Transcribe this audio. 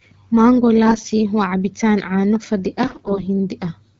Mango lassi waa cabbitaan caano fadhi ah oo Hindi ah.